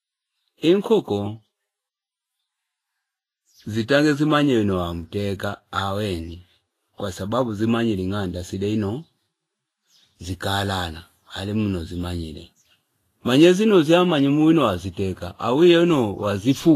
Inkoko zitangezimanye wizo wamteka aweni kwa sababu zimanyile ing'anda sile muno zikalala alimunozimanyile, many zino zyamanaya winowaziteka waiya wino wazifuga